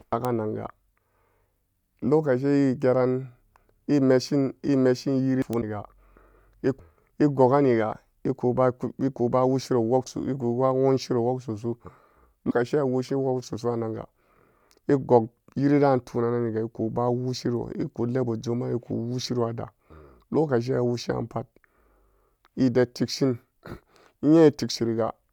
agananga lokaci geran e mestin e mestin nyiri wunaniga ek-e goganiga ekubuku-ekuba woshiro woksu ekuba wonshiro wogsusu lokaciran ewoshin wog susuranga egog nyiri dun nyirada tunananiya ekubu washiro ekulebojoman eku woshirorada lokaci an ewoshi'an pat edetikshin innye e tikshiriga.